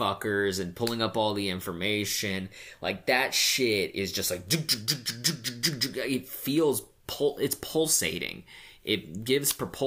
fuckers and pulling up all the information, like that shit is just like it feels pul- it's pulsating. It gives